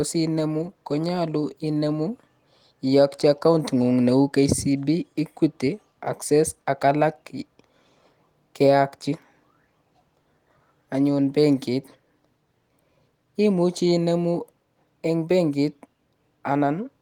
sinemu ko nyaluu inemu iyokyi account ng'ung neu KCB, EQUITY, ACCESS ak alak. Keyakyi anyun benkit imuji inemu eng benki anan